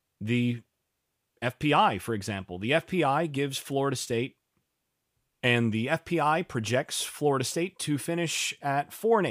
the FPI, for example. The FPI gives Florida State, and the FPI projects Florida State to finish at 4 and